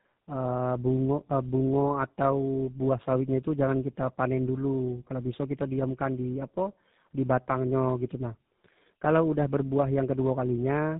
bungo bungo atau buah sawit nyo tu jangan kito panen dulu. kalua biso kito diam kan di apo batang nyo itu nah, kalua udah berbuah yang ke duo kali nyo